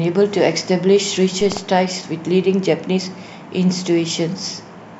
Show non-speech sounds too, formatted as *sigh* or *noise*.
able to establish *unintelligible* ties with leading Japanese *unintelligible*